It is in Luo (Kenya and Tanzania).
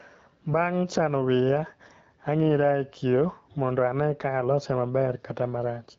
Bang' chano wiya, ang'ira e kioo mondo ane ka alose maber kata marach